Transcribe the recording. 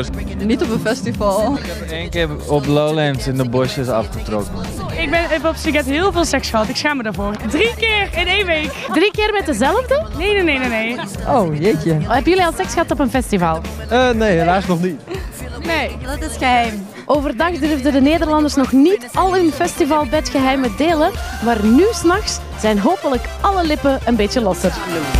Niet op een festival. Ik heb één keer op Lowlands in de bosjes afgetrokken. Ik, ben, heb op Siget heel veel seks gehad. Ik schaam me daarvoor. Drie keer in één week. Drie keer met dezelfde? Nee, nee, nee, nee. Oh, jeetje. Hebben jullie al seks gehad op een festival? Eh, nee, helaas nog niet. Nee, dat is geheim. Overdag durfden de Nederlanders nog niet al hun festivalbedgeheimen delen, maar nu s'nachts zijn hopelijk alle lippen een beetje losser.